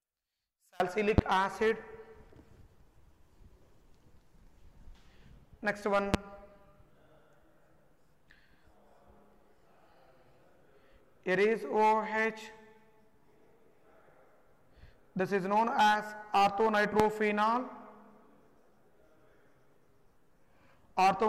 Salicylic acid. Next one. It is OH. This is known as orthonitrophenol.